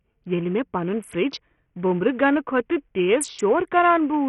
ییٚلہ مےٚ پنٖن فرج بوٚمبررٕ گنہٕ کھۄتہٕ تیز شور كران بوٗز۔